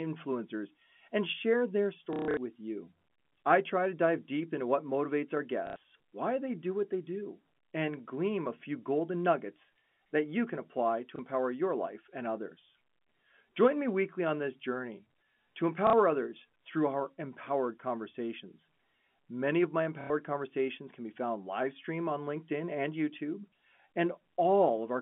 influencers and share their story with you. I try to dive deep into what motivates our guests, why they do what they do, and gleam a few golden nuggets that you can apply to empower your life and others. Join me weekly on this journey to empower others through our empowered conversations. Many of my empowered conversations can be found live stream on LinkedIn and YouTube, and all of our